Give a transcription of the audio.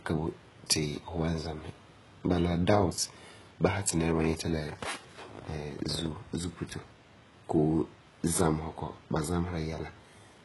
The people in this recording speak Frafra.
Bala doubt basɛ ti nɛreba nyɛna la zuputo koo zamesegɔ, ba zamesa yɛla